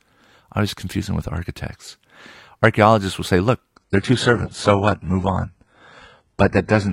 I was confusing with architects. Archaeologists will say, look, they're two servants. So what? Move on. But that doesn't